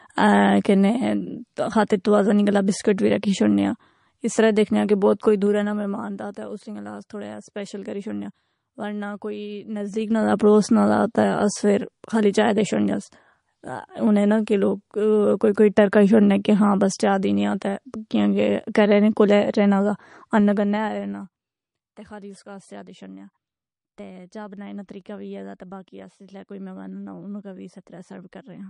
آ کنے خاطر تواظع نی گلا بکسکٹ وی رکھی شوڑنے آں۔ اس طرح دیکھنے آں کہ بہت کوئی دورا نہ میمان دا تہ اس نی گلا اسی تھوڑا جیا اسپیشل کری چھوڑنے آں۔ ورنہ کوئی نزدیک نہ دا۔ پڑوس نہ دا تہ اس خالی چاء ای دئ شوڑنے اس۔ ہن اے نہ کہ لاگ کوئی کوئی ٹرکائی شوڑنے کہ ہاں بس چاء دینے آں تہ کیونکہ کھرا نے کولا رہنا دا۔ انّے گنّے رہنا۔ تہ خالی اس کی آسرا دئ شوڑنے آں۔ تہ چاء بنانے نہ طریقہ وی اے دا تہ باقی اسا کوئی میمانوں تہ اوناں کی وی اسے طرح سرو کرنے آں.